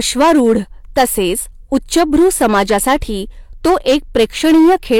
अश्वारूढ तसेच उच्चभ्रू समाजासाठी तो एक प्रेक्षणीय खेळ